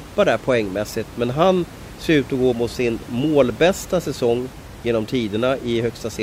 dippa där poängmässigt, men han ser ut att gå mot sin målbästa säsong genom tiderna i högsta